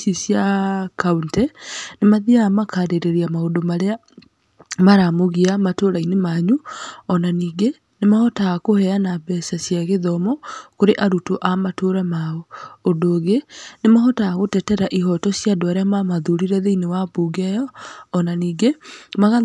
ici cia kaũntĩ nĩ mathiaga makarĩrĩria maũndũ marĩa maramũgia matũrainĩ manyu, ona ningĩ nĩ mahotaga kũheana mbeca cia gĩthomo kũrĩ arutwo ma matũra mao. Ũndũ ũngĩ nĩ mahotaga gũtetera ihoto cia andũ arĩa mamathurire thĩinĩ wa bunge ĩyo, ona ningĩ